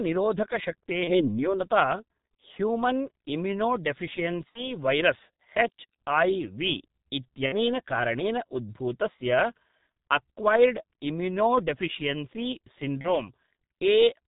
रोगनिरोधकशक्तेः न्यूनता human immunodeficiency virus HIV. इत्यनेन कारणेन उद्भूतस्य अक्वैर्ड् इम्युनोडेफिशियेंसी सिण्ड्रोम्